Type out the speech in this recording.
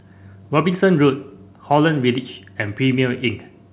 Robinson Road Holland Village and Premier Inn